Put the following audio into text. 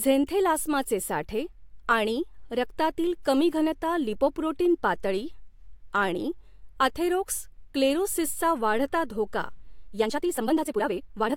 झेंथेलास्माचे साठे आणि रक्तातील कमी घनता लिपोप्रोटीन पातळी आणि अथेरोस्क्लेरोसिसचा वाढता धोका यांच्यातील संबंधाचे पुरावे वाढत